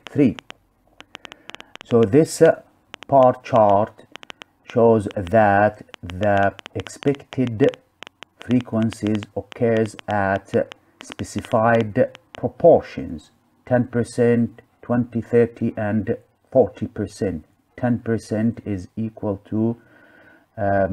so this uh, bar chart shows that the expected frequencies occurs at specified proportions 10%, 20, 30, and 40%. 10% is equal to